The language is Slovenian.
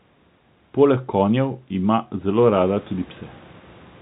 Poleg konjev ima zelo rada tudi pse.